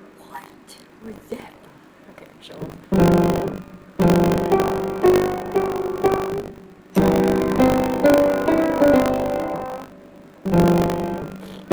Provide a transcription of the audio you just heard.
was that? Okay, show off.